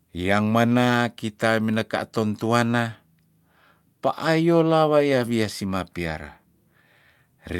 yang mana kita mineka tontuanna pa ayo la waya wias sima piara